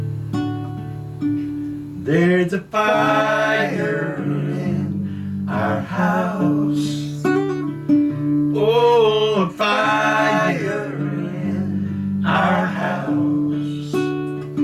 It's a fire in our house. Oh, a fire in our house.